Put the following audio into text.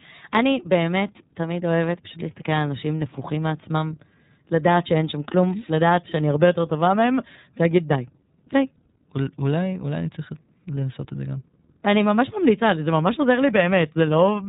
אני באמת תמיד אוהבת פשוט להסתכל על אנשים נפוחים מעצמם, לדעת שאין שם כלום, לדעת שאני הרבה יותר טובה מהם, ולהגיד די. די. אול, אולי, אולי אני צריך לנסות את זה גם. אני ממש ממליצה, זה ממש עוזר לי באמת, זה לא